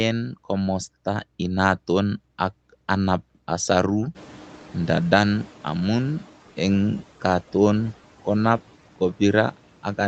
komosta inaton ak anap asaru ndadan amun eng katon konap kopira ak